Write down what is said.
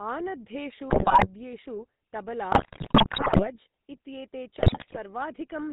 आनद्धेषु वाद्येषु तबला, पखावज् इत्येते च सर्वाधिकं